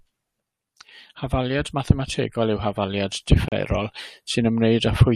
Hafaliad mathemategol yw hafaliad differol, sy'n ymwneud â